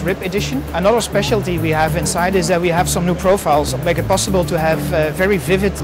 RIP edition Another specialty we have inside is that we have some new profiles that make it possible to have uh, very vivid